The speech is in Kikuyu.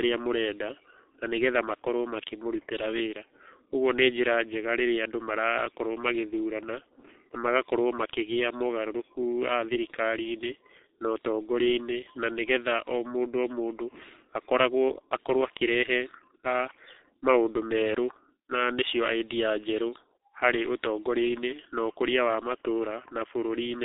arĩa mũrenda, na nĩgetha makorwo makĩmũrutĩra wĩra. Ũguo nĩ njĩra njega rĩrĩa andũ marakorwo magĩthurana, na magakorwo makĩgĩa mogarũrũku thirikari-inĩ, na ũtongoria-inĩ na nĩgetha o mondũ o mũndũ akoragwo akorwo akĩrehe maũndũ merũ na nĩcio idea njerũ harĩ ũtongoria-inĩ na ũkũria wa matũũra na bũrũri-inĩ